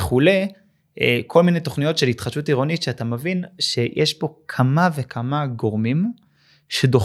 וכולי, אה, כל מיני תוכניות של התחדשות עירונית שאתה מבין שיש פה כמה וכמה גורמים שדוחפים